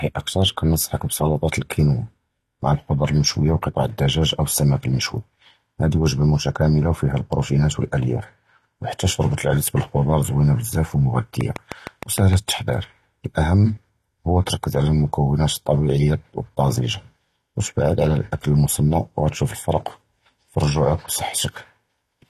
מְעוּת קִנְנַצַּחְכּ בְּסַלַטָה דִיַּל אִל-קִינוּאַ, מַעַ אִל-חֻ'דְר אִל-מְשִויָּה וּקְטַע אִל-דַּגַ'א אוּ אִל-סַמַּכּ אִל-מְשִויּ, הַדִּי הַוַּגְבָּה אִל-מֻתְקַאמְלָה פִיהַא אִל-בְּרוּטִינָאט וְאִל-אַלִיָאף, חַתִּי שְרְבַּת אִל-עַדַס וְאִל-חֻ'דְר זְווִינָה בְּזַאפ וּמֻغְזִיָּה וּסְהִילָה אִל-תַּחְדִיר, הַאֻחַּם הִי תִרְכִּיז עַלַהָא אִל-מֻכּוּונָאת אַטְטַבִיעִיָּה וְאִט-טַאזְ'גָה, וְתִבְעִיד עַלַהָא אִל-אָכְל אִל-מֻסְנַע וְגַתִּשּוּף אֶל-פֶרְק פִי רְגּוּעְכּ וְסַחְתְכּ.